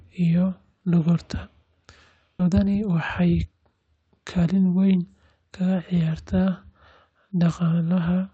waxeey kaalin weyn kaciyaraa daqalaha